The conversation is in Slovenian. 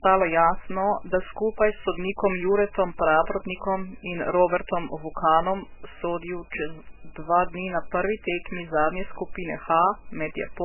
postalo jasno, da skupaj s sodnikoma Juretom Praprotnikom in Robertom Vukanom sodil čez dva dni na prvi tekmi zadnje skupine H med